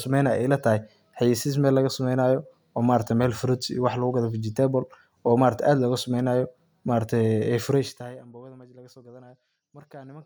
lasameyni hayo ayay ila tahay, xayisiis Mel laga sameynayo oo ma aragte Mel fruits iyo wax lugu gado vegetable oo ma aragte aad loga sameynayo ma aragte ay fresh tahay ambogada meshi lagaso gadanayo, markan nimanka